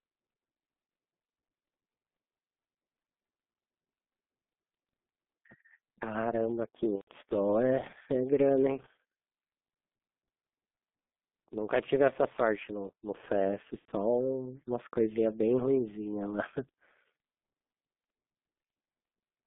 caramba, quinhentos dó é, é grana, hein? Nunca tive essa sorte no, no CS, só um- umas coisinhas bem ruinzinhas lá.